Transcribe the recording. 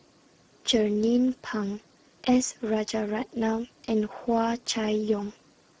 Jernnine Pang S Rajaratnam and Hua Chai Yong